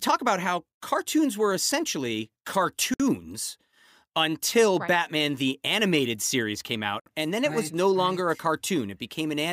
talk about how cartoons were essentially cartoons until right. Batman the animated series came out. And then it right, was no longer right. a cartoon, it became an